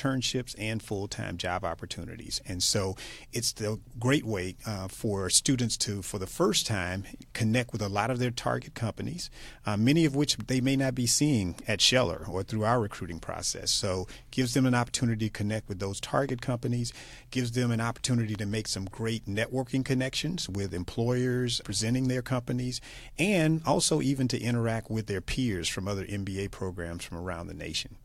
internships and full time job opportunities. And so it's the great way uh, for students to, for the first time, connect with a lot of their target companies, uh, many of which they may not be seeing at Scheller or through our recruiting process. So gives them an opportunity to connect with those target companies, gives them an opportunity to make some great networking connections with employers presenting their companies, and also even to interact with their peers from other MBA programs from around the nation.